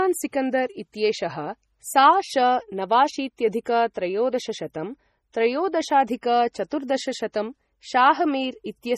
सिकन्दर् इत्येषः सा.श.नवाशीत्यधिक त्रयोदशशतं त्रयोदशाधिक चतुर्दशशतं, शाहमीर्